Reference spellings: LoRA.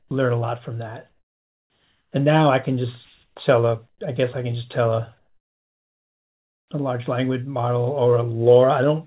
learn a lot from that. And now I can just tell a, I guess I can just tell a, a large language model or a LoRA. I don't,